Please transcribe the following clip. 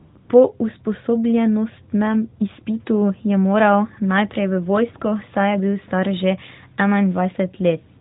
Po usposobljenostnem izpitu je moral najprej v vojsko, saj je bil star že enaindvajset let.